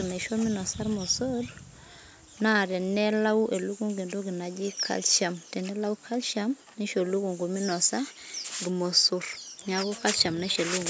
naisho minosa ilmosor na tenalayu elukungu entoki naaji calcium, tenelayu calcium ,nisho elukungu minosa ilmosor, niaku calcium naisho elukungu